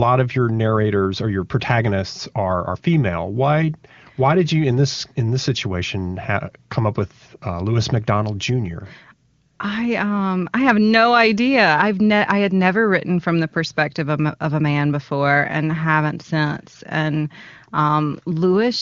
lot of your narrators or your protagonists are are female. Why? Why did you in this in this situation ha- come up with uh, Lewis McDonald Jr.? I um I have no idea. I've ne- I had never written from the perspective of, a, of a man before, and haven't since. And um, Lewis,